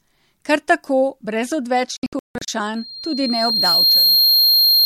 Kar tako, brez odvečnih vprašanj, tudi neobdavčen.